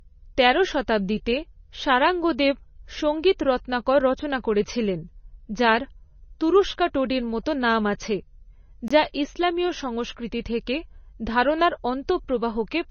তেরো শতাব্দীতে শারাঙ্গদেব সঙ্গীত রত্নাকার রচনা করেছিলেন, যার তুরুস্কা টোডির মতো নাম আছে, যা ইসলামী সংস্কৃতি থেকে ধারণার অন্তঃপ্রবাহকে